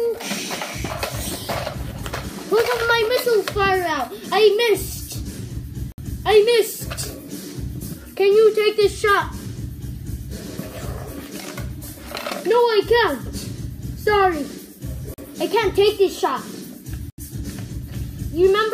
Look at my missiles fire out. I missed. I missed. Can you take this shot? No, I can't. Sorry. I can't take this shot. You remember